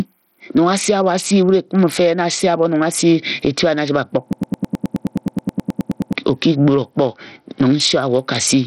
nong ase abho a sii nong wut e kumi mfa eyen nong ase a sii etu ane a chibhe a kpok kpe o ki gbut o kpo nong nse owa oka si.